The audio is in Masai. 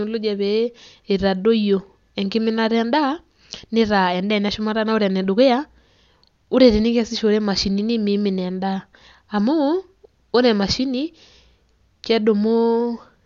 pee itadoyio enkiminata endaa, nitaa endaa ene shumata naa ore enedukuya; ore tenikesishore imashinini nemeimin endaa, amu ore emashini